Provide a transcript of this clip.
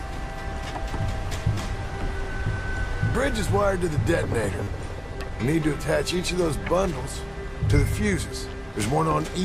bridge is wired to the detonator. We need to attach each of those bundles to the fuses. There's one on